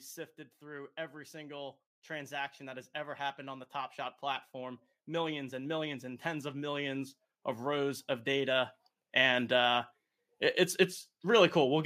sifted through every single transaction that has ever happened on the Top Shot platform, millions and millions and tens of millions of rows of data. And uh, it's it's really cool. We'll